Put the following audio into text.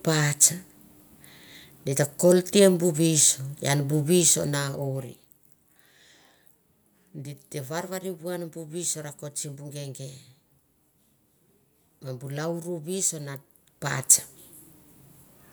pats di ta kolte bu vieus, ian bu vieus na oir, di te varvariu an bu vieus rokot i gege, ma bu lauru veus na pats.